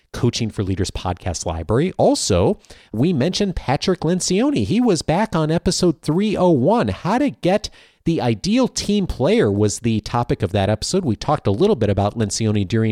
Coaching for Leaders podcast library. Also, we mentioned Patrick Lencioni. He was back on episode 301, how to get the ideal team player was the topic of that episode. We talked a little bit about Lencioni during